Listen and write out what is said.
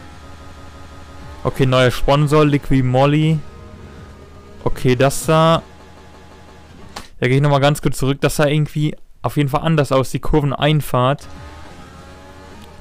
Okay, neuer Sponsor, Liqui Molly. Okay, das sah... Da gehe ich nochmal ganz kurz zurück. Das sah irgendwie auf jeden Fall anders aus, die Kurveneinfahrt.